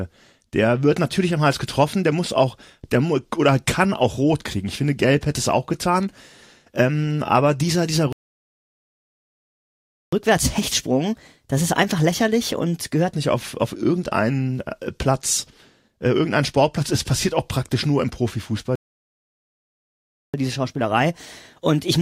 Der wird natürlich am Hals getroffen, der muss auch, der oder kann auch rot kriegen. Ich finde, gelb hätte es auch getan. Ähm, aber dieser, dieser Rückwärtshechtsprung, das ist einfach lächerlich und gehört nicht auf, auf irgendeinen äh, Platz, äh, irgendeinen Sportplatz. Es passiert auch praktisch nur im Profifußball, diese Schauspielerei. Und ich